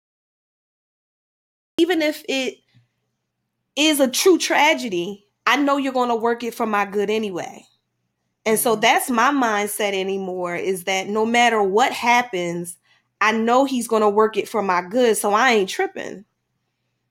even if it is a true tragedy, I know you're going to work it for my good anyway. And so mm-hmm. that's my mindset anymore is that no matter what happens, I know he's going to work it for my good. So I ain't tripping.